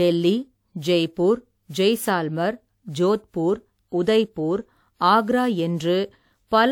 டெல்லி ஜெய்ப்பூர் ஜெய்சால்மர் ஜோத்பூர் உதய்ப்பூர் ஆக்ரா என்று பல